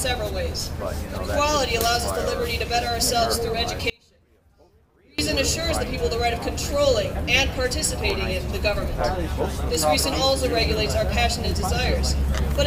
several ways. Equality allows us the liberty to better ourselves through education. Reason assures the people the right of controlling and participating in the government. This reason also regulates our passionate desires. But